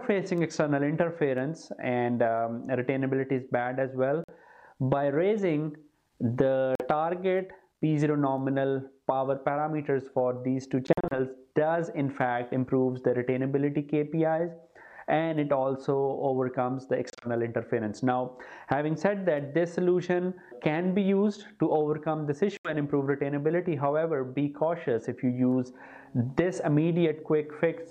facing external interference and um, retainability is bad as well by raising the target p0 nominal power parameters for these two channels does in fact improves the retainability kpis and it also overcomes the external interference. Now, having said that, this solution can be used to overcome this issue and improve retainability. However, be cautious if you use this immediate quick fix